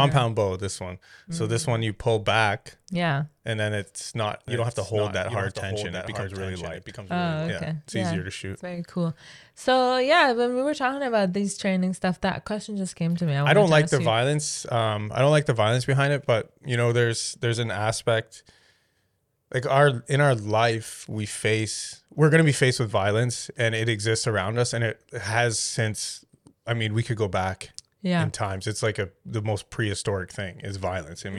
Compound arrow. bow, this one. Mm. So this mm. one you pull back. Yeah. And then it's not, you don't have to hold that hard tension. It becomes really light. Oh, okay. Yeah, it's yeah. easier to shoot. It's very cool. So yeah, when we were talking about these training stuff, that question just came to me. I, I don't like the you. violence. Um, I don't like the violence behind it, but you know, there's, there's an aspect like our, in our life, we face, we're going to be faced with violence and it exists around us and it has since I mean, we could go back yeah. in times. It's like a the most prehistoric thing is violence. I mean,